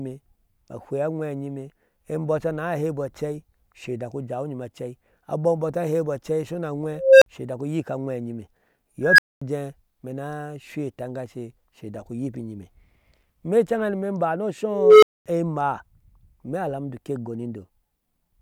ahwea anwɛɛ enyime, embɔɔ sha naha ahebɔ acei, ushe udak ujawinyim acei, abom e n imbɔɔ ta hebɔɔ acei ni asho ni anwee, usha dak unyike aŋwee enyime in juee imere ni ashui eiotenhashe, ushe udak unyikinyime imee inceŋhane, imee in ba ni oshɔɔ emaa, imee alhamdu k. Gonido